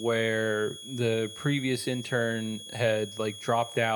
where the previous intern had like dropped out